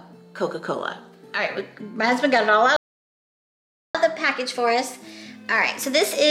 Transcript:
Coca-Cola. All right, my husband got it all out of the package for us. All right, so this